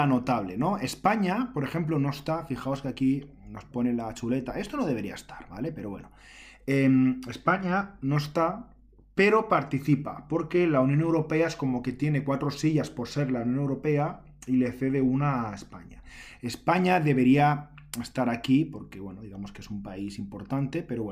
notable, ¿no? España, por ejemplo, no está, fijaos que aquí nos pone la chuleta, esto no debería estar, ¿vale? Pero bueno, em, España no está pero participa, porque la Unión Europea es como que tiene cuatro sillas por ser la Unión Europea y le cede una a España. España debería estar aquí porque bueno digamos que es un país importante pero